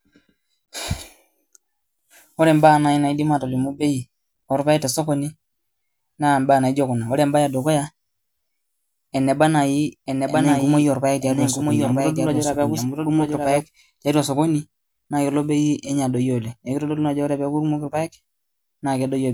Ore mbaa naidim atolimu bei orpaek tee sokoni naa mbaa naijio Kuna ore mbae edukuya naa ene baa naaji enaa enkumoki orpaek tiatua sokoni amu tenekumoku irpaek tiatua sokoni naa kitodolu Ajo kelo bei enye adoyio oleng neeku tekuu irpaek kumok naa